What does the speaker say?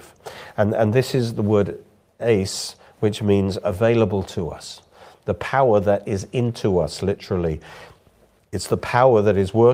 And, and this is the word eis which means available to us. The power that is into us, literally. It's the power that is working